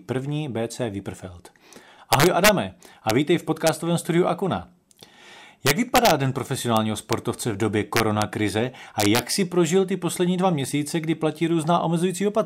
první BC Wipperfeld. Ahoj Adame a vítej v podcastovém studiu Akuna. Jak vypadá den profesionálního sportovce v době koronakrize a jak si prožil ty poslední dva měsíce, kdy platí různá omezující